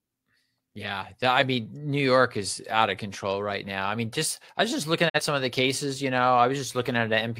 Yeah, I mean, New York is out of control right now. I mean, just I was just looking some of the cases. You know, I was just looking at an